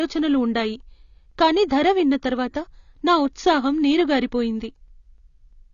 ఆలోచనలు ఉండాయి, కానీ ధర విన్న తర్వాత, నా ఉత్సాహం నీరుగారిపోయింది.